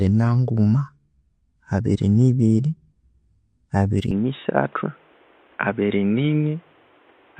nanguma, abiri ni biri, abiri ni sathu, abiri nini,